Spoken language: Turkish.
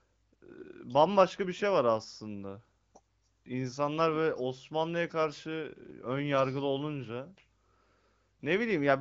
E, bambaşka bir şey var aslında insanlar ve Osmanlı'ya karşı ön yargılı olunca ne bileyim ya